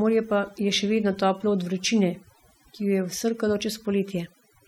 morje pa je še vedno toplo od vročine, ki jo je vsrkalo čez poletje.